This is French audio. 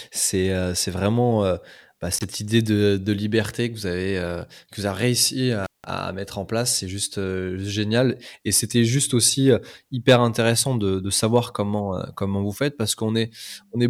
c'est euh, vraiment bah, cette idée de, liberté que vous avez euh, que vous avez réussi à, mettre en place, c'est juste euh, génial. Et c'était juste aussi euh, hyper intéressant de, savoir comment comment vous faites parce qu'on est on est